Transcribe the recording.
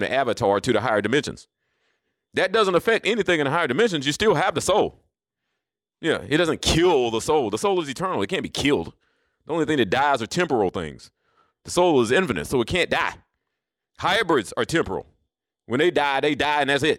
the avatar to the higher dimensions. That doesn't affect anything in the higher dimensions. You still have the soul. Yeah, it doesn't kill the soul. The soul is eternal. It can't be killed. The only thing that dies are temporal things. The soul is infinite, so it can't die. Hybrids are temporal. When they die, they die, and that's it.